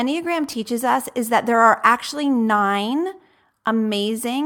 Enneagram teaches us is that there are actually nine amazing,